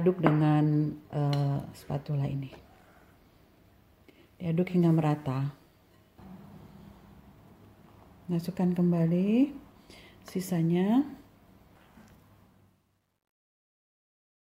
aduk dengan uh, spatula ini. Diaduk hingga merata. Masukkan kembali sisanya.